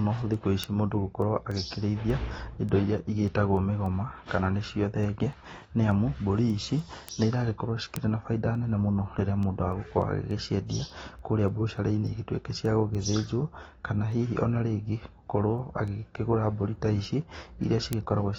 mũno thikũ ici mũndũ gũkorwo agĩkĩrĩithĩa indo irĩa igĩtagwo mĩgoma kana nĩcio thenge, nĩ amũ mbũri ici nĩ iragĩkorwo ci kĩrĩ na baĩnda nene mũno rĩrĩa mũndu agũkorwo agĩgĩciendĩa kurĩa bucarĩ-inĩ igĩtũĩke cia gũgĩthĩnjwo, kana hihi ona rĩngĩ akorwo agĩkĩgũra mbũri ta ici iria cigĩkoragwo